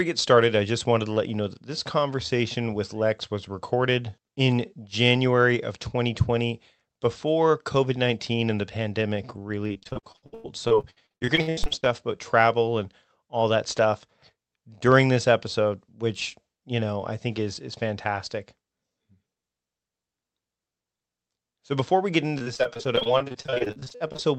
get started, I just wanted to let you know that this conversation with Lex was recorded in January of 2020 before COVID 19 and the pandemic really took hold. So you're going to hear some stuff about travel and all that stuff during this episode, which, you know, I think is, is fantastic. So before we get into this episode, I wanted to tell you that this episode